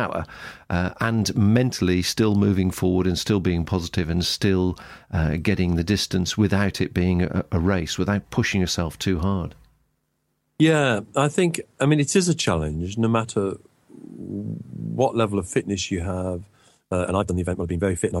hour, uh, and mentally still moving forward and still being positive and still uh, getting the distance without it being a, a race, without pushing yourself too hard. Yeah, I think, I mean, it is a challenge no matter what level of fitness you have uh, and I've done the event when I've been very fit, and I've